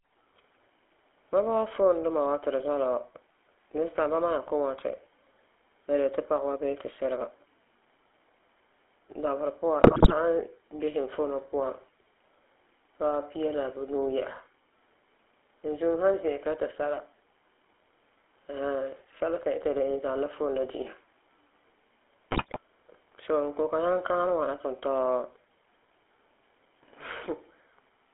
Mobile phone duma wa ti tu zala wa, this time bama n nyaa kɔ'ɔm ŋwɔna ti ba de tu pɔgeba la tu sireba. Dabeserɛ puan ma ta'am bisɛ n phone wa puan gaŋɛ pia la bunuu yɛ'ɛsa. Beni zuo, n san zi'a ka ita sɛla ɛɛn hɛɛn. Sɛla ti n ita de'e n zali la phone la di'isa. So n kɔ'ɔm kan nyaŋɛ kaalɛ ŋwana tintɔɔ.